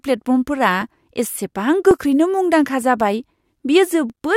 प्लेटफर्मफोरा इसेबां गोख्रैनो मुंदांखा जाबाय, बेयो जोबोद